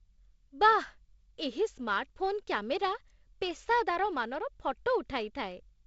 ବାଃ! ଏହି smartphone camera ପେସାଦାର ମାନର ଫଟୋ ଉଠାଇଥାଏ